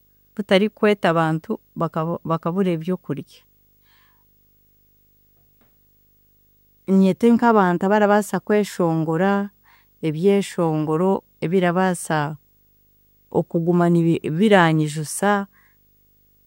kutari kweta abantu bakabu bakabura ebyokurya, nyeete nk’abantu abarabaasa kweshongora eryeshongoro ebirabaasa okuguma nibi biranyijusa